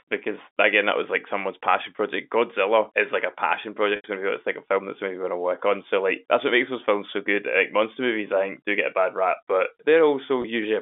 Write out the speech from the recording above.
because, again, that was like someone's passion project. Godzilla is is like a passion project for some people. It's like a film that some people want to work on. So like that's what makes those films so good. Like monster movies, I think, do get a bad rap, but they're also usually a